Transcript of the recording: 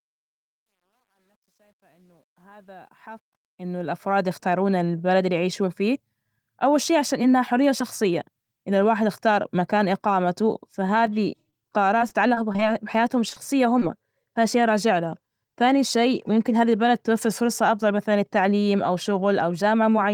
أيوه عن نفسى شايفه، إنه هذا حق إنه الأفراد يختارون البلد اللي يعيشون فيه، أول شي عشان إنها حرية شخصية، إذا الواحد إختار مكان إقامته، فهذى قرارات تتعلق بحياتهم الشخصية هما فهذا شي راجعلهم، ثاني شي، ويمكن هذه البلد توفر فرصة أفضل، مثلا التعليم أو شغل أو جامعة